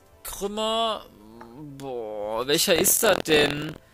Boah, welcher ist das denn?